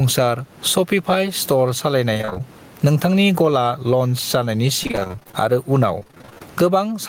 जाफुंसार Shopify store सालायनायाव नोंथांनि गला लन्च जानायनि सिगां आरो उनाव, गोबां